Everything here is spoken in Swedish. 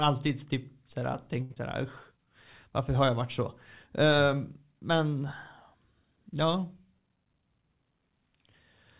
alltid typ såhär, tänkt såhär, usch. Varför har jag varit så? Uh, men, ja.